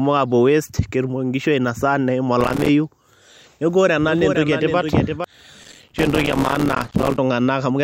kumok apuo waste ketumoki inkishu ainosa neim olameyu neeku ore ena naa entoki etipat ashu entoki e maana toltung'anak amu